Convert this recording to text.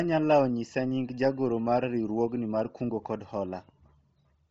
nyalao nyisa nying jagoro mar riwruogni mar kungo kod hola ?